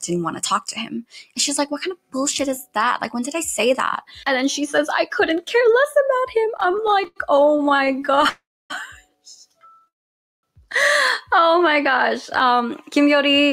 didn't want to talk to him. And she's like, what kind of bullshit is that? Like, when did I say that? And then she says, I couldn't care less about him. I'm like, oh my gosh, oh my gosh. Um, Kim Gyori,